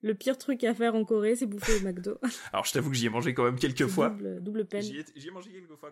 le pire truc à faire en Corée, c'est bouffer au McDo. Alors je t'avoue que j'y ai mangé quand même quelques fois. Double, double peine. J'y ai, mangé quelques fois